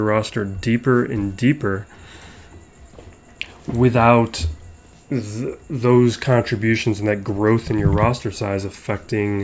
roster deeper and deeper without th- those contributions and that growth in your roster size affecting